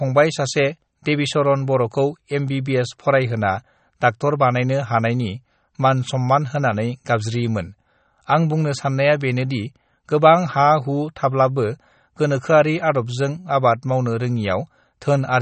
फंबाय सासे देबिचरन बरखौ एमबिबिएस फरायहोना डाक्टर बानायनो हानायनि मान सन्मान होनानै गाबज्रियोमोन आं बुंनो साननाया बेनोदि गोबां हा हु थाब्लाबो गोनोखोआरि आदबजों आबाद मावनो रोङियाव धोन